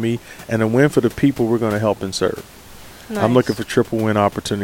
me, and a win for the people we're going to help and serve. Nice. I'm looking for triple win opportunities.